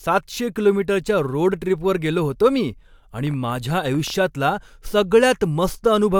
सातशे किलोमीटरच्या रोड ट्रिपवर गेलो होतो मी आणि माझ्या आयुष्यातला सगळ्यात मस्त अनुभव